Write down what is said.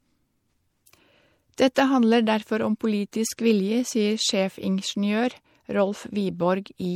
Dette handler derfor om politisk vilje, sier sjefingeniør Rolf Wiborg i